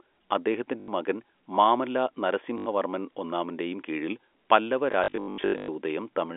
അദ്ദേഹത്തിന്റെ മകൻ മാമല്ല നരസിംഹവർമൻ ഒന്നാമന്റെയും കീഴിൽ പല്ലവ രാജവംശത്തിന്റെ ഉദയം